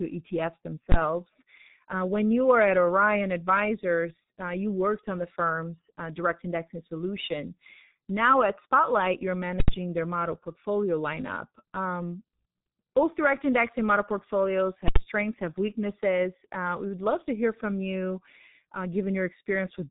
ETFs themselves. Uh, when you were at Orion Advisors, uh, you worked on the firm's uh, direct indexing solution. Now at Spotlight, you're managing their model portfolio lineup. Um, both direct index and model portfolios have strengths, have weaknesses. Uh, we would love to hear from you, uh, given your experience with